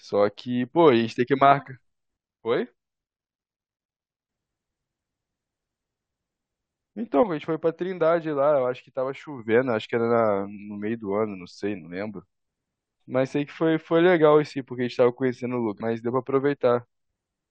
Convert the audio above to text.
Só que, pô, a gente tem que marcar. Oi? Então, a gente foi pra Trindade lá, eu acho que tava chovendo, acho que era na- no meio do ano, não sei, não lembro. Mas sei que foi, foi legal esse, porque a gente tava conhecendo o lugar, Mas deu pra aproveitar.